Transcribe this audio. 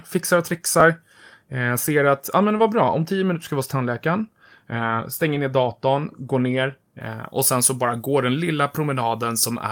fixar och trixar. Eh, ser att, ja ah, men vad bra, om tio minuter ska vi vara hos tandläkaren. Eh, stänger ner datorn, går ner eh, och sen så bara går den lilla promenaden som är bort